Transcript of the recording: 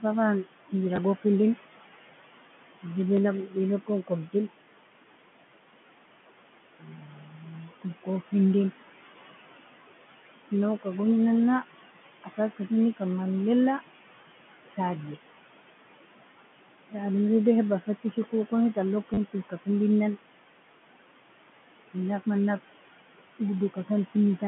taban mejragon findin, jabal jabalgon korjin, kolkon findin, nogka gojnnana asaska findikan malila sadji, adameri dahaba fitishikokoni talog ken kolka findinan inak manak godoka ken findintan